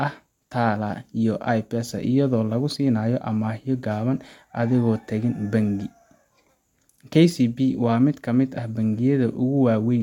ah Tala iyo iPesa, iyadoo lagu siinayo amaahyo gaaban adigoon tagin bangi. KCB waa mid ka mid ah bangiyada ugu waa weyn